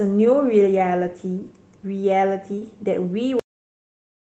a new reality reality that we'll